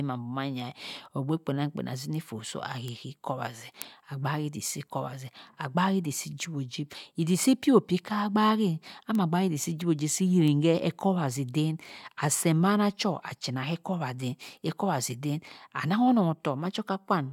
demam nwanya ogbe kpienang kpien azini folh sah ahe hi wazi agbaidik si kowa zi agbai iddik si jiwo jibe iddik si kpiwo kah gbahe amah agbahi iddik si jimo jib iddik si yinghe ekowazi den aseh mana cho achina he cowaden ecowaziden anangonong ottoh macha okar wam